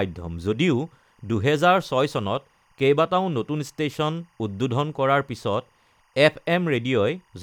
মাধ্যম, যদিও ২০০৬ চনত কেইবাটাও নতুন ষ্টেচন উদ্বোধন কৰাৰ পিছত এফএম ৰেডিঅ'ই